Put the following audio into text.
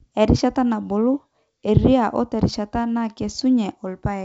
erishata nabulu eriaa oterishata nakesunye irr`paek